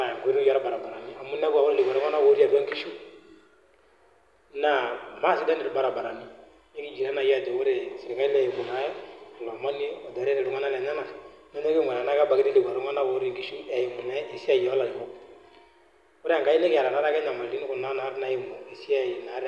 anaa koitoi orbaribarani, amu inepu ake lekua tungana otii atua nkishu, naa maasidai irbarabarani kigira naaji ajo ore teneret iltungana lenyena nepuo ainguraa tenaa kebaikini lekua tungana otii atua nkishu eimu ninye esiai olarikok. Ore enkae nikiata tokitin kuna naimu esiai